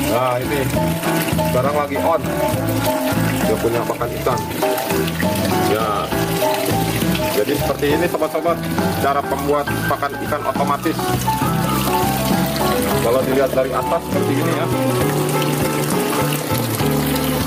nah ini sekarang lagi on dia punya pakan ikan ya jadi seperti ini sobat-sobat cara pembuat pakan ikan otomatis kalau dilihat dari atas seperti ini ya